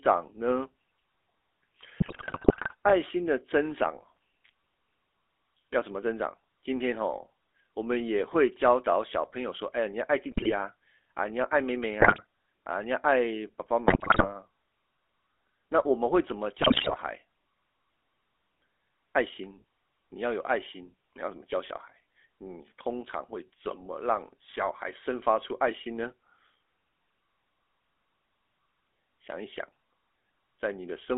长呢？爱心的增长要什么增长？今天哦，我们也会教导小朋友说：“哎呀，你要爱弟弟啊，啊，你要爱妹妹啊，啊，你要爱爸爸妈妈啊。”那我们会怎么教小孩爱心？你要有爱心，你要怎么教小孩？你通常会怎么让小孩生发出爱心呢？想一想，在你的生